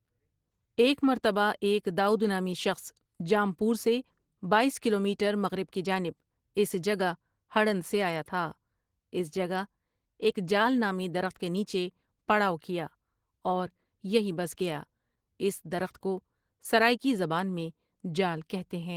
ایک مرتبہ ایک داؤد نامی شخص جامپور سے بایس کلو میٹر مغرب کی جانب اس جگہہڑند سے آیا تھا اس جگہ ایک جال نامی درخت کے نیچے پڑاؤ کیا اور یہی بس گیا اس درخت کو سرائیکی زبان میں ڄال کہتے ہیں